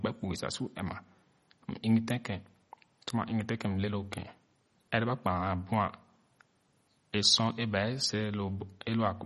kpe kugi sa su ɛn ma m igi ten ken sor maa ugu ten ken m le lo ken ɛrɛ ba kpa abua e sor e ba ɛɛ sere loo